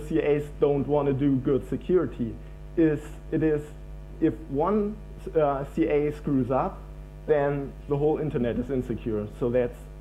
CAs don't want to do good security. Is it is if one uh, CA screws up, then the whole internet is insecure. So that's